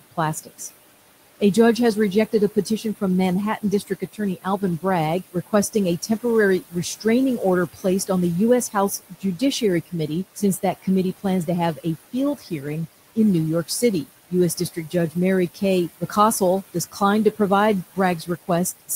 of plastics. A judge has rejected a petition from Manhattan District Attorney Alvin Bragg requesting a temporary restraining order placed on the U.S. House Judiciary Committee since that committee plans to have a field hearing in New York City. U.S. District Judge Mary Kay Vyskocil declined to provide Bragg's request,